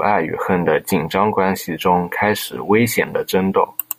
爱与恨的紧张关系中开始危险的争斗。